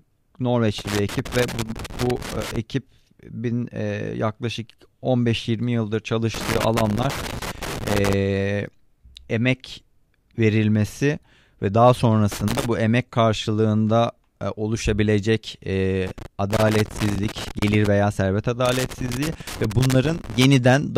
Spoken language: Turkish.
Norveçli bir ekip ve bu, bu e, ekip bin e, yaklaşık 15-20 yıldır çalıştığı alanlar e, emek verilmesi ve daha sonrasında bu emek karşılığında e, oluşabilecek e, adaletsizlik, gelir veya servet adaletsizliği ve bunların yeniden